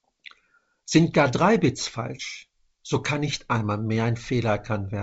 Sind gar drei Bits falsch, so kann nicht einmal mehr ein Fehler erkannt